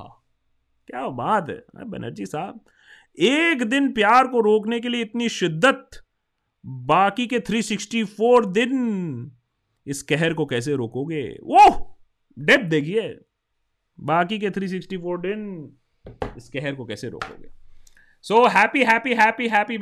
क्या बात है बनर्जी साहब एक दिन प्यार को रोकने के लिए इतनी शिद्दत बाकी के 364 दिन इस कहर को कैसे रोकोगे वो डेप देखिए बाकी के 364 दिन इस कहर को कैसे रोकोगे so happy happy happy happy